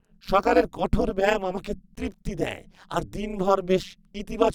সকালের কঠোর ব্যায়াম আমাকে তৃপ্তি দেয় আর দিনভর বেশ ইতিবাচক